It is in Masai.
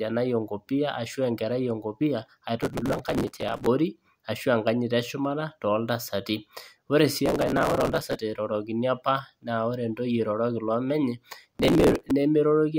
orkijanai enkopiya aishu eitayu enkerai enkopiyia aitodolu enkanyit yaabori ashua enkanyit eshumata tooltasati ore sii enkae na ore oltasat eirorokini apa naa ore intoyie eirroroki loomenye nemeirorroki